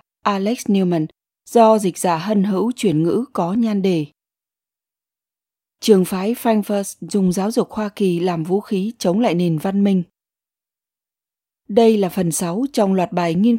Alex Newman do dịch giả hân hữu chuyển ngữ có nhan đề. Trường phái Frankfurt dùng giáo dục Hoa Kỳ làm vũ khí chống lại nền văn minh. Đây là phần 6 trong loạt bài nghiên